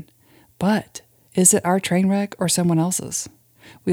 But is it our train wreck or someone else's? We all